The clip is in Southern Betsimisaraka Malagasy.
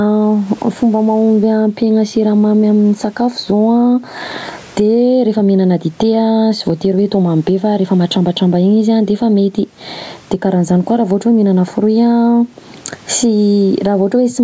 Fomba mahoby hampihena siramamy amin'ny sakafa zao an, de rehefa mihinana dité, sy voatery hoe atao mamy be fa rehefa matrambatramba iny izy an defa mety, de karanzany koa raha vao ohatra hoe mihinana fruit an: sy raha vao ohatra hoe tsy